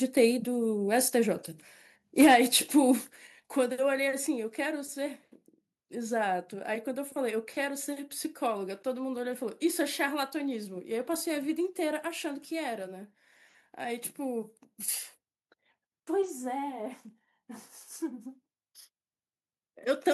de TI do STJ. E aí, tipo, quando eu olhei assim, eu quero ser Exato. Aí quando eu falei, eu quero ser psicóloga, todo mundo olhou e falou, isso é charlatanismo. E aí eu passei a vida inteira achando que era, né? Aí, tipo, pois é. Eu